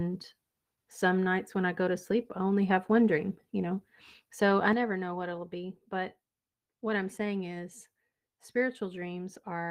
some nights when I go to sleep, I only have one dream, you know. So I never know what it'll be. But what I'm saying is, spiritual dreams are